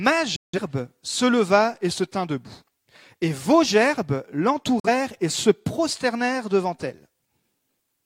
ma gerbe se leva et se tint debout. Et vos gerbes l'entourèrent et se prosternèrent devant elle.